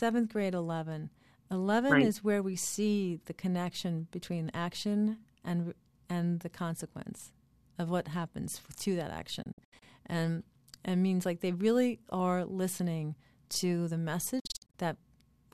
seventh grade, 11. 11 right. is where we see the connection between action and, and the consequence of what happens to that action. And it means like they really are listening to the message that